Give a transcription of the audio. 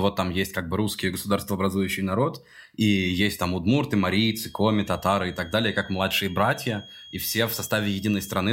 вот там есть как бы русский государствообразующий народ, и есть там удмурты, марийцы, коми, татары и так далее, как младшие братья, и все в составе единой страны